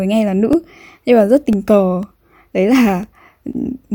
nghe là nữ nhưng mà rất tình cờ đấy là ừ,